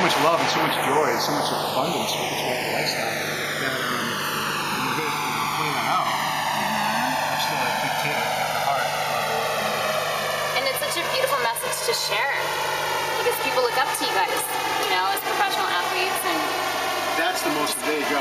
much love and so much joy and so much abundance with this white lifestyle that um, we're going to you know, play that out. Mm -hmm. I'm still a big kid at the heart level. And, uh, and it's such a beautiful message to share because people look up to you guys, you know, as professional athletes. and That's the most, there you go,